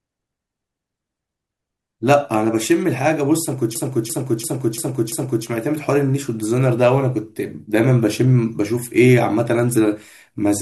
لا انا بشم الحاجه بص انا كنتش معتمد حوار النيش والديزاينر ده وانا كنت دايما بشم بشوف ايه عامه انزل